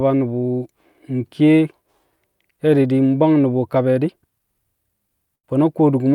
kaba nu̱bu̱ nkiye ke̱e̱di̱ di̱ mbwang nu̱bu̱ kab e̱ di̱. Fo̱no̱ kwodukum